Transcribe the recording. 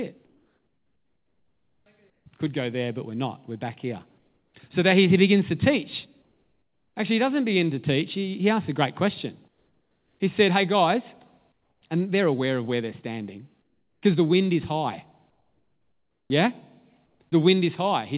it could go there, but we're not. We're back here. So that he begins to teach. Actually, he doesn't begin to teach. He, he asks a great question. He said, Hey, guys, and they're aware of where they're standing because the wind is high. Yeah? The wind is high. He